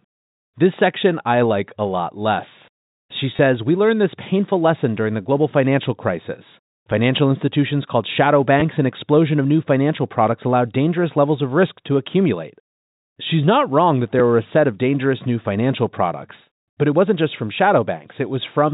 This section I like a lot less. She says, We learned this painful lesson during the global financial crisis. Financial institutions called shadow banks and explosion of new financial products allowed dangerous levels of risk to accumulate. She's not wrong that there were a set of dangerous new financial products, but it wasn't just from shadow banks, it was from